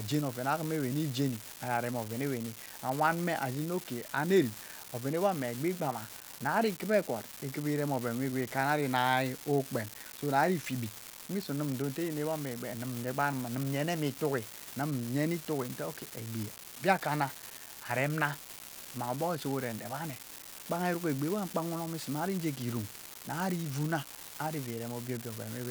jeajana oven-awgum weni geni ajea-vem oven-ne weni geni agearem oven-nee Awanme ashimea anerim ovene wameai egbi igbama rareri cuvaa egwut ikuva irem oven wea igwu kanna ari anai ukpem, so rari ifie-ibet. Mesu otaa yene nnewame nnume unyene mea itiigi nnume nyene itugi nte okey egbi biaka nna Mmang ogboge surugurehn ndefani, kpang eruk igbi kpani ũnom isimini ari-je kes irungy rari vuna ari ivu rem obie obie oven-we igwu